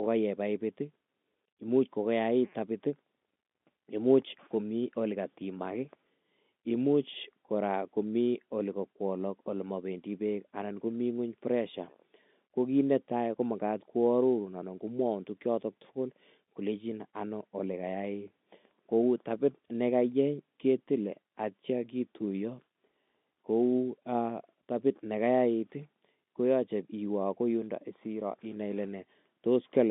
kokaiyei paipit ii, imuch kokayait tapit ii, imuch komi olekatimak ii, imuch kora komi ole kakwolok ole mabendi peek anan komi nguny pressure, ko kiit ne tai komakat koarorun anan komwaun tukchotok tugul kolechin ano olekayait, kou tapit ne kaiyei ketile atya kituiyo, kou tapit ne kayait koyoche iwe akoi yundo siro ile nee, tos kyole